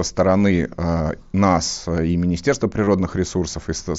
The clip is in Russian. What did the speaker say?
стороны э, нас э, и Министерства природных ресурсов, и со